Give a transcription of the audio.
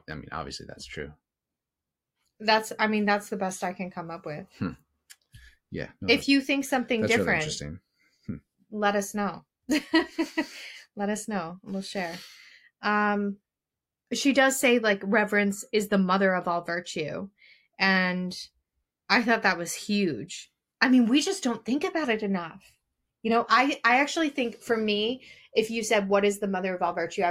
mean, obviously that's true. That's I mean that's the best I can come up with. Hmm. Yeah. No, if you think something different, really interesting. Hmm. let us know. let us know. We'll share. Um, she does say like reverence is the mother of all virtue, and I thought that was huge. I mean, we just don't think about it enough. You know, I I actually think for me, if you said what is the mother of all virtue, I